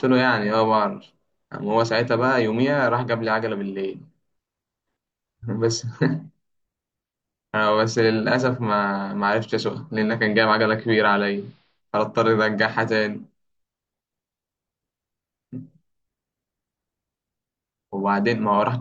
له يعني اه بعرف قام هو ساعتها بقى يوميها راح جاب لي عجله بالليل بس آه بس للاسف ما ما عرفتش اسوقها لان كان جايب عجله كبيره عليا فاضطر ارجعها تاني وبعدين ما هو راح